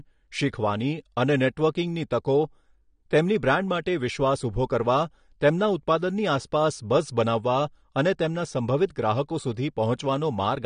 શીખવાની અને નેટવર્કિંગની તકો, તેમની બ્રાન્ડ માટે વિશ્વાસ ઊભો કરવા, તેમના ઉત્પાદનની આસપાસ બઝ બનાવવા અને તેમના સંભવિત ગ્રાહકો સુધી પહોંચવાનો માર્ગ